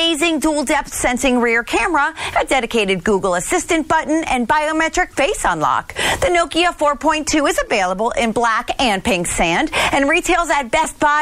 amazing dual-depth sensing rear camera, a dedicated Google Assistant button, and biometric face unlock. The Nokia 4.2 is available in black and pink sand and retails at Best Buy